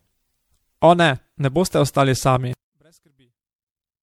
O, ne, ne boste ostali sami, brez skrbi.